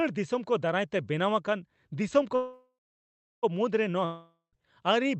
ᱫᱤᱥᱚᱢᱠᱚ ᱫᱟᱨᱟᱭᱛᱮ ᱵᱮᱱᱟᱣ ᱟᱠᱟᱱ ᱫᱤᱥᱚᱢ ᱠᱚ ᱢᱩᱫᱨᱮ ᱱᱚᱶᱟ ᱟᱹᱨᱤ